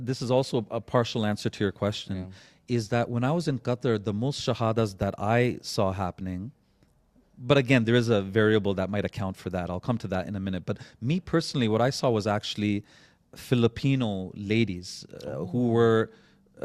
this is also a partial answer to your question. Yeah. Is that when I was in Qatar, the most shahadas that I saw happening, but again, there is a variable that might account for that. I'll come to that in a minute. But me personally, what I saw was actually Filipino ladies uh, oh. who were